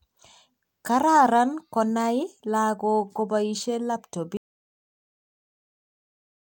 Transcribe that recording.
Kararan konai lagook kaboishe laptoit